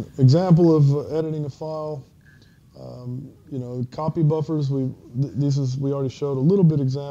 example of uh, editing a file. Um, you know, copy buffers. We th this is we already showed a little bit example